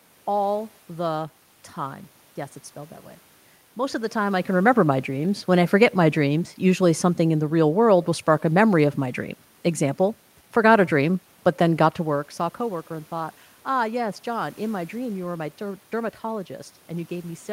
all the time. Yes, it's spelled that way. Most of the time, I can remember my dreams. When I forget my dreams, usually something in the real world will spark a memory of my dream. Example, forgot a dream but then got to work, saw a coworker, and thought, ah, yes, John, in my dream, you were my der- dermatologist, and you gave me